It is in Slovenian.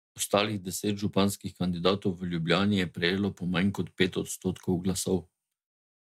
Ostalih deset županskih kandidatov v Ljubljani je prejelo po manj kot pet odstotkov glasov.